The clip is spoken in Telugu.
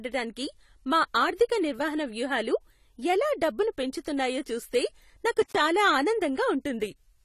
సహాయపడటానికి మా ఆర్థిక నిర్వహణ వ్యూహాలు ఎలా డబ్బును పెంచుతున్నాయో చూస్తే నాకు చాలా ఆనందంగా ఉంటుంది.